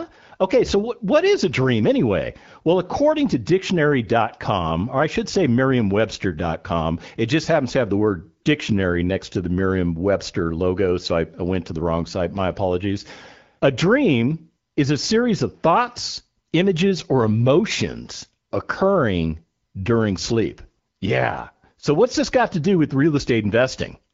Okay, so what, what is a dream anyway? Well, according to dictionary.com, or I should say merriam webster.com, it just happens to have the word dictionary next to the Merriam Webster logo, so I, I went to the wrong site. My apologies. A dream is a series of thoughts, images, or emotions occurring during sleep. Yeah. So, what's this got to do with real estate investing?